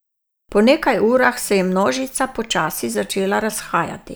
Po nekaj urah se je množica počasi začela razhajati.